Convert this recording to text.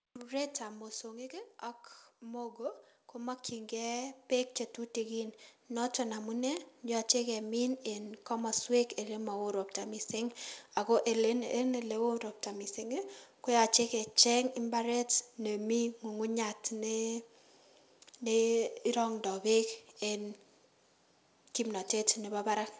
Ruretab mosong'ik ak mogo komokying'ee beek chetutukin noton amunee yoche kemiin en komoswek elemowoo robtaa mising, akoo en elewoo robtaa mising koyoche kecheng mbaret nemii ng'ung'unyat nee rong'ndoo beek en kipnoteet neboo barak.